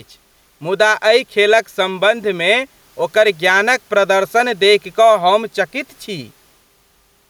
मुदा एहि खेलक सम्बन्धमे ओकर ज्ञानक प्रदर्शन देखि कऽ हम चकित छी।